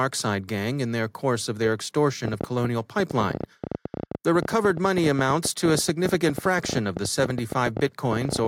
Darkside Gang in their course of their extortion of Colonial Pipeline. The recovered money amounts to a significant fraction of the 75 bitcoins,